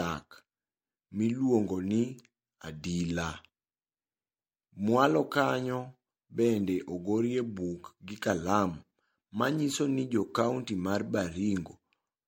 chak miluongoni adila. Mwalo kanyo bende ogorie buk gi kalam manyisoni jocounty mar Baringo